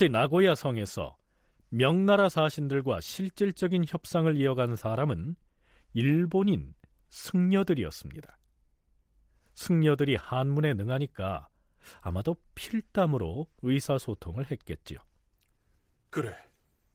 나고야 성에서 명나라 사신들과 실질적인 협상을 이어간 사람은 일본인 승려들이었습니다. 승려들이 한문에 능하니까 아마도 필담으로 의사소통을 했겠지요. 그래.